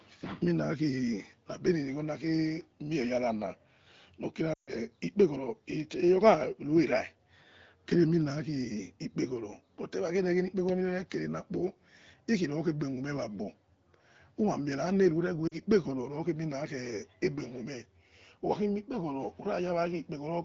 efairo luerie khi la le igo igwo na ghe mie yala ekpeghoro yokha. Lo are kere aiwa re ile ekpeghoro lekere kpo lekhihe behume wa bo uwa miera lur egbe ekpeghoro likhi egbe khueme itsa ti yo ghue ekpe yogo